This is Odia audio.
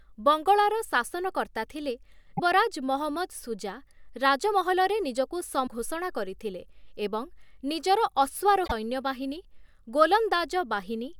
ବଙ୍ଗଳାର ଶାସନକର୍ତ୍ତା ଥିଲେ, 'ଯୁବରାଜ ମହମ୍ମଦ ସୁଜା' ରାଜମହଲରେ ନିଜକୁ ସମ୍ରାଟ ଘୋଷଣା କରିଥିଲେ ଏବଂ ନିଜର ଅଶ୍ୱାରୋହୀ ସୈନ୍ୟବାହିନୀ, ଗୋଲନ୍ଦାଜ ବାହିନୀ,